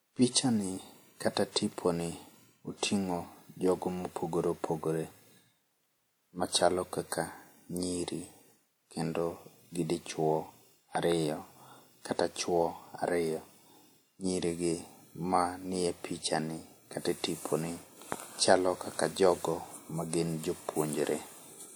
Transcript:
Pichani kata tiponi oting'o jogo mopogore opogore machalo kaka nyiri kendo gi dichuo ariyo kata chuo ariyo. Nyirigi mani e pichani kata e tiponi chalo kaka jogo magin jopuonjre,